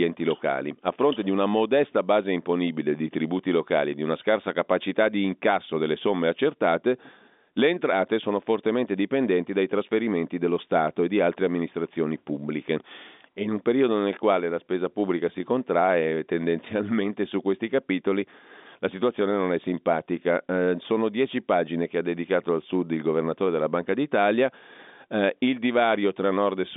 enti locali. A fronte di una modesta base imponibile di tributi locali e di una scarsa capacità di incasso delle somme accertate, le entrate sono fortemente dipendenti dai trasferimenti dello Stato e di altre amministrazioni pubbliche. E in un periodo nel quale la spesa pubblica si contrae tendenzialmente su questi capitoli, la situazione non è simpatica. Eh, sono dieci pagine che ha dedicato al Sud il governatore della Banca d'Italia eh, il divario tra nord e